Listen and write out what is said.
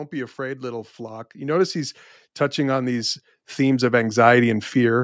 be afraid, little flock. You notice he's touching on these themes of anxiety and fear.